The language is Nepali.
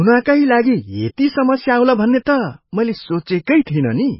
धुनाकै लागि यति समस्या आउला भन्ने त मैले सोचेकै थिइनँ नि!